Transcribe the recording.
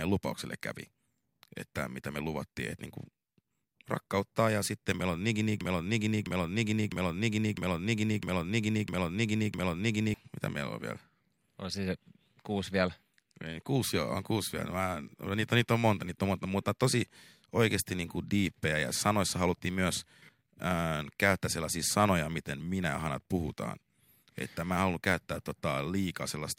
meidän lupaukselle kävi. Että mitä me luvattiin, että niinku rakkauttaa ja sitten meillä on nigi nigi, mitä meillä on vielä? On siis kuusi vielä. Niin, kuusi joo, on kuusi vielä. Mä, no niitä, niitä on monta, niitä on monta, mutta tosi oikeasti niin kuin diippejä ja sanoissa haluttiin myös ää, käyttää sellaisia sanoja, miten minä ja Hanat puhutaan. Että mä haluan käyttää tota, liikaa sellaista